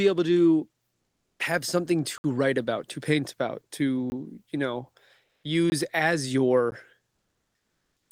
able to have something to write about, to paint about, to, you know, use as your